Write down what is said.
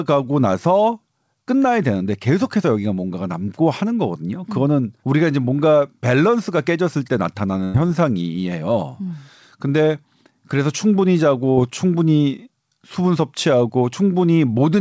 지나가고 나서 끝나야 되는데 계속해서 여기가 뭔가가 남고 하는 거거든요. 음. 그거는 우리가 이제 뭔가 밸런스가 깨졌을 때 나타나는 현상이에요. 음. 근데 그래서 충분히 자고 충분히 수분 섭취하고 충분히 모든